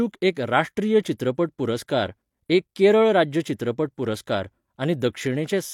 एक राष्ट्रीय चित्रपट पुरस्कार, एक केरळ राज्य चित्रपट पुरस्कार आनी दक्षिणेचे